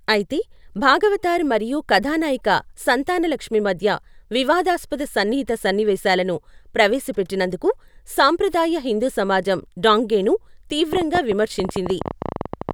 అయితే, భాగవతార్ మరియు కథానాయిక సంతానలక్ష్మి మధ్య వివాదాస్పద సన్నిహిత సన్నివేశాలను ప్రవేశపెట్టినందుకు సాంప్రదాయ హిందూ సమాజం డాంగేన్ను తీవ్రంగా విమర్శించింది.